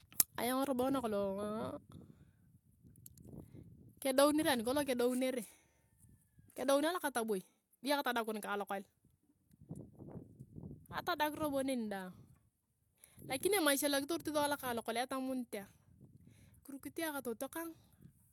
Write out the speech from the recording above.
Ayong robo nakolong kedounere anikolong kedounere keclouni ayong alokataboi beyo katadakun kalokol, katadaek robo neni daang lakini emaisha loa kitorit saa alokalokol etamunit ayong. Kirukit ayong ka totokang